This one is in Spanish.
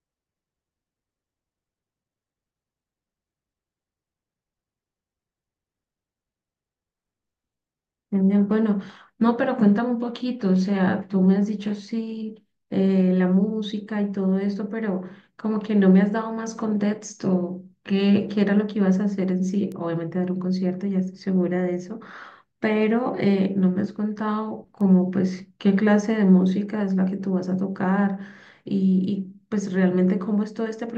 bien, bueno. No, pero cuéntame un poquito, o sea, tú me has dicho sí, eh, la música y todo esto, pero como que no me has dado más contexto. ¿Qué, qué era lo que ibas a hacer en sí? Obviamente dar un concierto, ya estoy segura de eso, pero eh, no me has contado como pues qué clase de música es la que tú vas a tocar y, y, pues realmente cómo es todo este